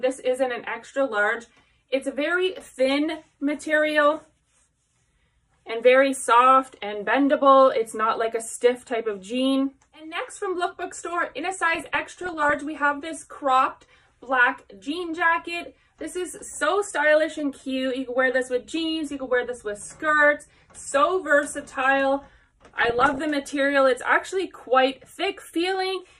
This isn't an extra large. It's a very thin material and very soft and bendable. It's not like a stiff type of jean. And next from Lookbook Store, in a size extra large, we have this cropped black jean jacket. This is so stylish and cute. You can wear this with jeans, you can wear this with skirts, so versatile. I love the material. It's actually quite thick feeling.